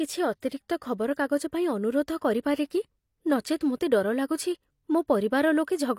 କିଛି ଅତିରିକ୍ତ ଖବରକାଗଜ ପାଇଁ ଅନୁରୋଧ କରିପାରେ କି? ନଚେତ୍, ମୋତେ ଡର ଲାଗୁଛି, ମୋ ପରିବାର ଲୋକେ